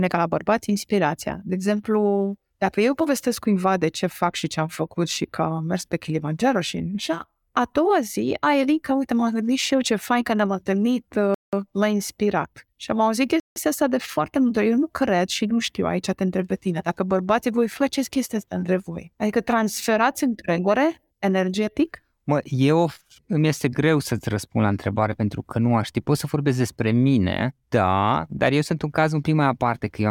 ca la bărbați, inspirația. De exemplu, dacă eu povestesc cuiva de ce fac și ce am făcut și că am mers pe Kilimanjaro și așa, a doua zi a Elin că, uite, m-am gândit și eu ce fain că ne-am întâlnit, uh, l-a inspirat. Și am auzit chestia asta de foarte multe ori. Eu nu cred și nu știu aici, te întreb pe tine, dacă bărbații voi faceți chestia asta între voi. Adică transferați întregore energetic? Mă, eu îmi este greu să-ți răspund la întrebare pentru că nu aș ști. Pot să vorbesc despre mine, da, dar eu sunt un caz un pic mai aparte, că eu